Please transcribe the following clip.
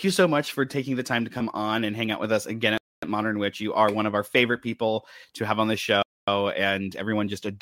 you so much for taking the time to come on and hang out with us again at Modern Witch. You are one of our favorite people to have on the show, and everyone just